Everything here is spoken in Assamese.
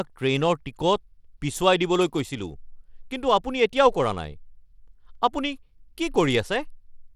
ট্ৰেইনৰ টিকট পিছুৱাই দিবলৈ কৈছিলো কিন্তু আপুনি এতিয়াও কৰা নাই, আপুনি কি কৰি আছে?